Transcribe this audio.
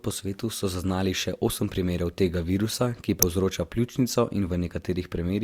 po svetu so zaznali še osem primerov tega virusa, ki povzroča pljučnico in v nekaterih primerih